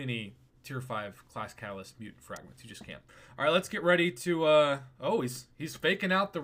many tier five class catalyst mutant fragments. You just can't. All right, let's get ready to. Uh, oh, he's he's faking out the